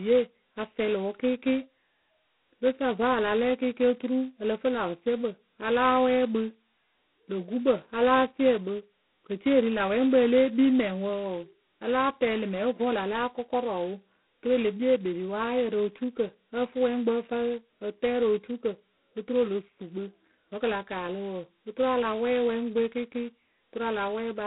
afɛlɩwʊ kɩɩkɩɩ rǝkɨsa vǝ́ a la lɛ kɩɩkɩɩ oturu ǝ lǝ́ fǝ lâ wǝsiɛkpǝ a láa wɛ kpǝ lô gukpǝ a láa siɛ kpǝ wǝ ke ce wǝ ri lä wǝpwɛŋkpǝ e ɛ́e kpii mɛŋwǝ wǝǝ a láa tɛɛlɩ mɛŋwe vǝ́ wǝ la lɛ a kɔkɔrɔ wǝ oturu e le kpii ekpeiwaayǝ rǝ ocuukǝ ǝ fǝ wǝpwɛŋkpǝ we ǝ fǝ a tɛ rǝ ocuukǝ oturu o lo su kpǝ wǝ́ kɨ la kaalɨ wǝǝ, oturu a la wɛ wǝpɛŋkpǝwe kɩɩkɩɩ oturu a la wɛ kpǝ